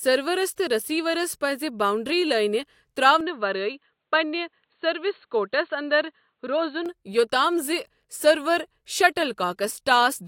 servers تہٕ receivers پٔزِ boundary لٲنہٕ ترٛاونہٕ ورٲے پنٛنہِ سٔروس کورٹس انٛدر روزُن یوٚتام زِ سرور شٹل کاکس ٹاس